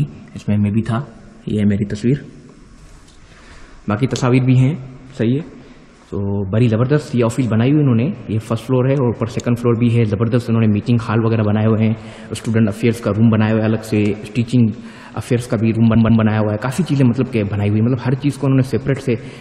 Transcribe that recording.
इसमें मैं भी था ये है मेरी तस्वीर बाकी तस्वीर भी हैं सही है तो बड़ी ज़बरदस्त ये ऑफिस बनाई हुई इन्होंने ये फर्स्ट फ्लोर है और ऊपर सेकंड फ्लोर भी है ज़बरदस्त इन्होंने मीटिंग हॉल वगैरह बनाए हुए हैं स्टूडेंट अफेयर्स का रूम बनाया हुआ है अलग से स्टीचिंग अफेयर्स का भी रूम बनाया हुआ है काफ़ी चीज़ें मतलब के बनाई हुई मतलब हर चीज़ को उन्होंने सेपरेट से जो